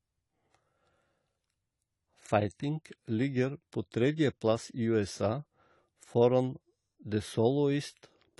"Fighting" ligger på tredjeplass i USA, foran "The Soloist"